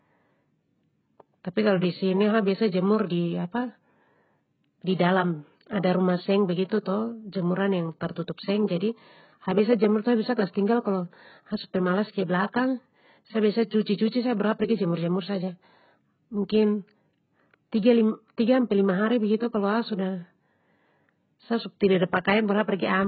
Tapi kalo disini ha biasa jemur di di dalam, ada rumah seng begitu to jemuran yang tertutup seng jadi ha biasa jemur tu ha biasa kas tinggal kalo ha su pemalas ke blakang, sa biasa cuci cuci saja baru ap pergi jemur jemur saja, mungkin, tiga lim-tiga ampe lima hari begitu kalo ha sudah, sa su tida ada pakaian baru a pergi